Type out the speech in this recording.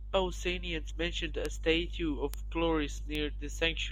Pausanias mentioned a statue of Chloris near the sanctuary